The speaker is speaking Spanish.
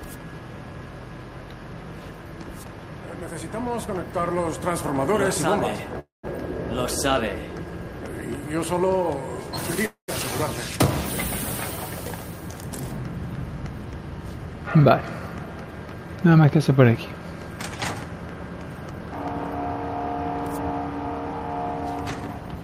Necesitamos conectar los transformadores lo sabe, Lo sabe. Yo solo quería asegurarme. Vale. Nada más que hacer por aquí.